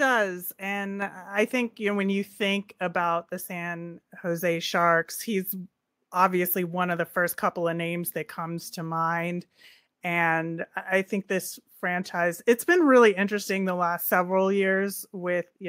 does. And I think, you know, when you think about the San Jose Sharks, he's obviously one of the first couple of names that comes to mind. And I think this franchise, it's been really interesting the last several years with, you